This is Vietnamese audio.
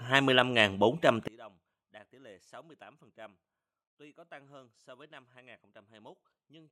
25.400 tỷ đồng, đạt tỷ lệ 68%. Tuy có tăng hơn so với năm 2021 nhưng